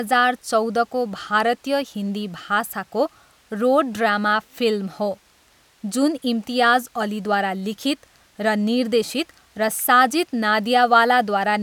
हजार चौधको भारतीय हिन्दी भाषाको रोड ड्रामा फिल्म हो जुन इम्तियाज अलीद्वारा लिखित र निर्देशित र साजिद नादियावालाद्वारा